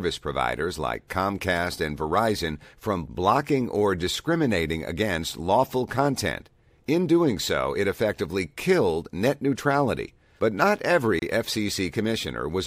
providers like Comcast and Verizon from blocking or discriminating against lawful content in doing so, it effectively killed net neutrality. But not every FCC commissioner was